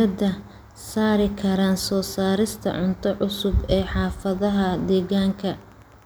saari karaan soo saarista cunto cusub ee xaafadaha deegaanka.